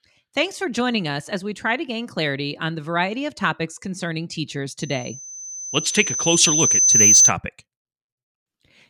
Thanks for joining us as we try to gain clarity on the variety of topics concerning teachers today. Let's take a closer look at today's topic.